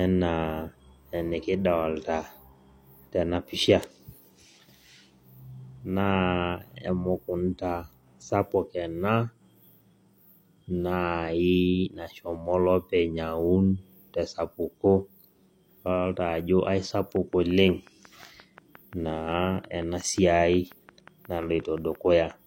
enaa enikidolita tena pisha naa emukunta sapuk ena nashomo olopeny aun tesapuko adolita ajo aisapuk oleng naa ena siai naloito dukuya .